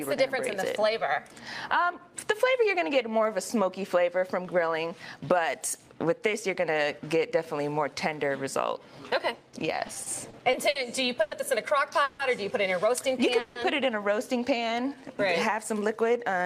the difference in the flavor? Um, the flavor you're gonna get more of a smoky flavor from grilling, but with this, you're gonna get definitely more tender result. Okay. Yes. And so, do you put this in a crock pot or do you put it in a roasting pan? You can put it in a roasting pan. Right. Have some liquid and